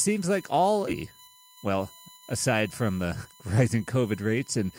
seems like all be. Well, aside from the rising COVID rates and